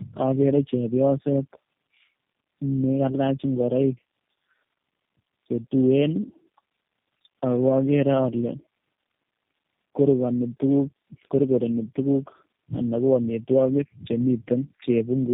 okere chepyoset nekailach ingoroik chetuen nii ako okere ole korokono korkoreni tukuk anan ko omitwkik chemiten en chebungut